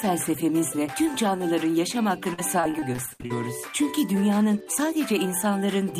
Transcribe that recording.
felsefemizle tüm canlıların yaşam hakkına saygı gösteriyoruz. Çünkü dünyanın sadece insanların